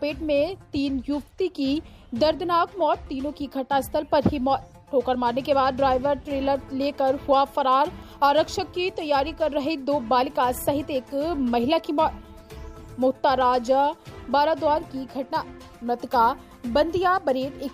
में तीन युवती की दर्दनाक मौत तीनों की घटनास्थल पर ही मौत ठोकर मारने के बाद ड्राइवर ट्रेलर लेकर हुआ फरार आरक्षक की तैयारी कर रही दो बालिका सहित एक महिला की मौत मोहता राजा बाराद्वार की घटना मृतका बंदिया बरेड